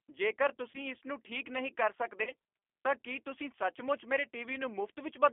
ਜੇਕਰ ਤੁਸੀਂ ਇਸ ਨੂੰ ਠੀਕ ਨਹੀਂ ਕਰ ਸਕਦੇ ਤਾਂ ਕੀ ਤੁਸੀਂ ਸੱਚਮੁੱਚ ਮੇਰੇ ਟੀਵੀ ਨੂੰ ਮੁਫ਼ਤ ਵਿੱਚ